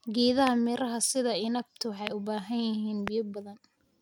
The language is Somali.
Geedaha miraha sida inabtu waxay u baahan yihiin biyo badan.